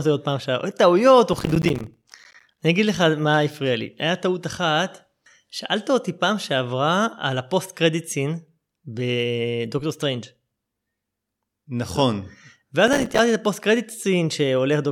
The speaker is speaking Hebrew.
טעויות פעם שעה, טעויות או חידודים. אני אגיד לך מה הפריע לי. היה טעות אחת, שאלת אותי פעם שעברה על הפוסט קרדיט סין בדוקטור סטרנג'. נכון. ואז אני תיארתי את הפוסט קרדיט סין שהולך